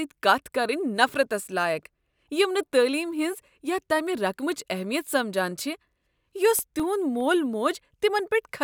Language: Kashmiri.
سۭتۍ کتھ کرٕنۍ نفرتس لایق یم نہٕ تعلیمہِ ہنز یا تمہِ رقمٕچ اہمیت سمجان چھِ یُس تِہُند مول موج تِمن پیٹھ